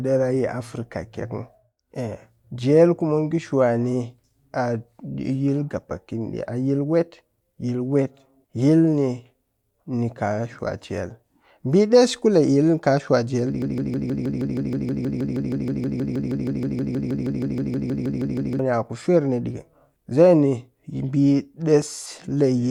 ɗer a yi africa kyek muw ei, jel ku mun kɨ shwa ni a yil gabaki a yil wet, yil wet yil ni ka shwa jel, ɓi ɗes kuni ka le yil ni ka shwa jel ɗikɨn kuni'aku firr ɗikɨn, zeen ni yi ɓi ɗes le yil